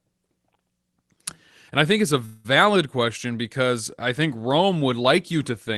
And I think it's a valid question because I think Rome would like you to think